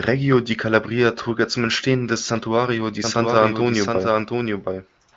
Reggio di Calabria trug er zum Entstehen des Santuario di Sant'Antonio bei.